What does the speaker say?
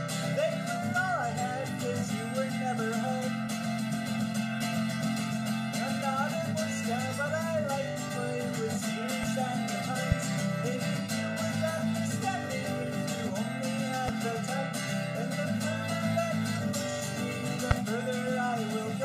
never home I'm not a monster, but I like to play with series and the hunt If you were understand standing, if you only had the time And the further that you push me, the further I will